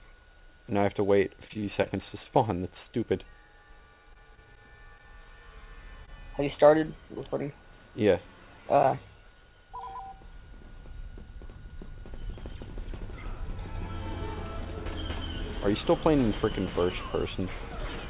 Now I have to wait a few seconds to spawn. That's stupid. Have you started recording? Yeah. Uh. Are you still playing in freaking first person?